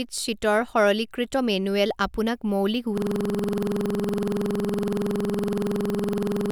চিটশ্বীটৰ সৰলীকৃত মেনুৱেলে আপোনাক মৌলিক